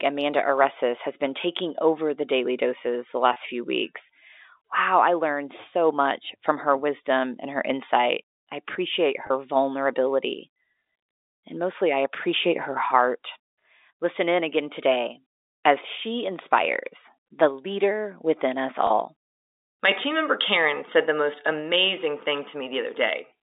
Amanda Areses has been taking over the daily doses the last few weeks. Wow, I learned so much from her wisdom and her insight. I appreciate her vulnerability. And mostly, I appreciate her heart. Listen in again today as she inspires the leader within us all. My team member Karen said the most amazing thing to me the other day.